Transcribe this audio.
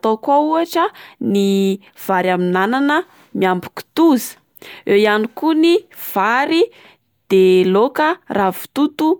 ataoko ao ohatra ny vary amin'anana miampy kitoza eo ihany koa ny vary de loka ravitoto